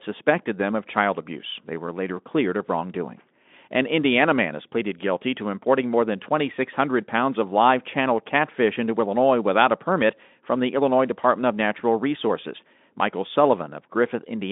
suspected them of child abuse. They were later cleared of wrongdoing. An Indiana man has pleaded guilty to importing more than 2,600 pounds of live channel catfish into Illinois without a permit from the Illinois Department of Natural Resources. Michael Sullivan of Griffith, Indiana,